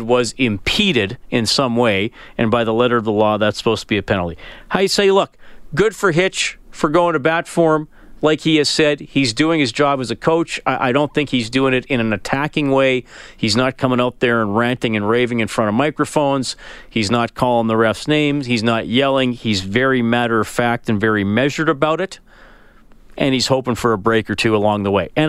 was impeded in some way, and by the letter of the law, that's supposed to be a penalty. How you say, look, good for Hitch for going to bat for him. Like he has said, he's doing his job as a coach. I, I don't think he's doing it in an attacking way. He's not coming out there and ranting and raving in front of microphones. He's not calling the refs names. He's not yelling. He's very matter of fact and very measured about it and he's hoping for a break or two along the way. And